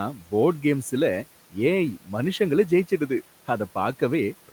Board கேம்ஸ்ல AI. மனுஷங்கள ஜெயிச்சிடுது, அத பார்க்கவே